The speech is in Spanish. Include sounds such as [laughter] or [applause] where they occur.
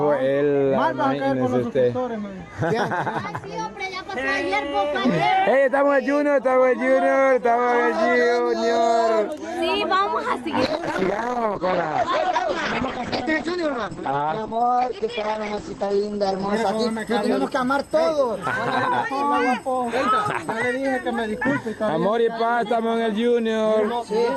vas a caer con los suscriptores, [laughs] Eh, estamos en Junior, estamos en Junior, estamos en Junior. Sí, vamos a seguir. Sigamos con Este es el Junior, va. Ah. Mi amor, que está mamacita linda, hermosa. Aquí tenemos que amar todos. Amor y paz, estamos en el Junior. Sí.